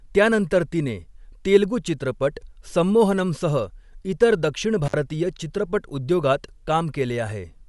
त्यानंतर तिने तेलगू चित्रपट 'संमोहनम'सह इतर दक्षिण भारतीय चित्रपटउद्योगात काम केले आहे.